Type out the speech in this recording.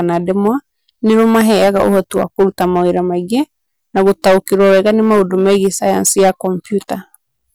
na ndemwa nĩ rũmaheaga ũhoti wa kũruta mawĩra maingĩ na gũtaũkĩrũo wega nĩ maũndũ megiĩsayansi ya kompiuta.